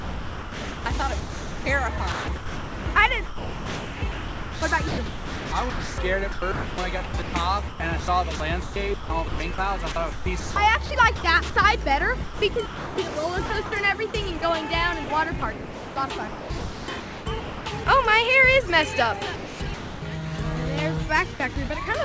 I thought it was terrifying. I didn't think it was. What about you? I was scared at first, but when I got to the top and I saw the landscape and all the rain clouds, I thought it was peaceful. I actually like that side better because you can see the roller coaster and everything and going down in the water park. a lot of fun. Oh, my hair is messed up. There's the factory, but it kind of